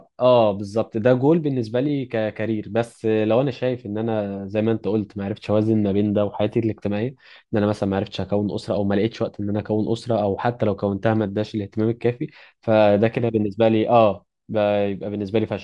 آه، بالظبط ده جول بالنسبه لي ككارير بس لو انا شايف ان انا زي ما انت قلت ما عرفتش اوازن ما بين ده وحياتي الاجتماعيه ان انا مثلا ما عرفتش اكون اسره او ما لقيتش وقت ان انا اكون اسره او حتى لو كونتها ما اداش الاهتمام الكافي فده كده بالنسبه لي اه ب- يبقى بالنسبه لي فشل